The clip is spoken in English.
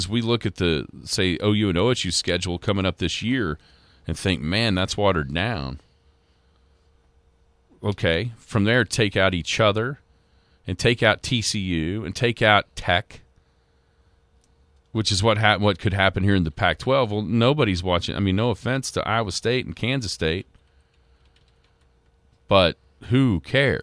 as we look at the say OU and OSU schedule coming up this year and think, man, that's watered down. Okay, from there take out each other, and take out TCU and take out Tech, which is what ha- what could happen here in the Pac-12. Well, nobody's watching. I mean, no offense to Iowa State and Kansas State, but who cares?